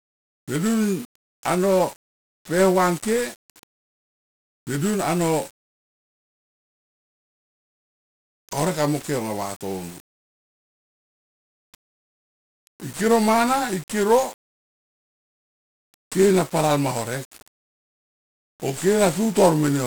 nedun ano pe hua ngke nedun ano horek amo ke aunga vatano ike ro mana ike ro ike na pa lal ma horek o kena tutor mene